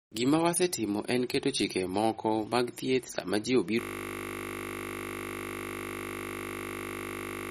"Gima wasetimo en keto chike moko mag thieth sama ji obiro